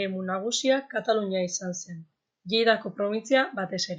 nagusia Katalunia izan zen, Lleidako probintzia batez